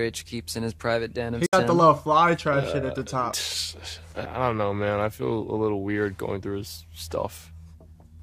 H keeps in his private den? he got sin? the little fly trap uh, shit at the uh, top. I don't know, man. I feel a little weird going through his stuff.